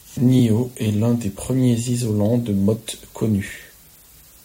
NiO est l'un des premiers isolants de Mott connus.